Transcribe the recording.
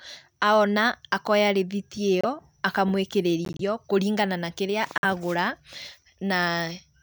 ona, akoya rĩthiti ĩyo, akamwĩkĩrĩra irio, kũringana na kĩrĩa agũra, naa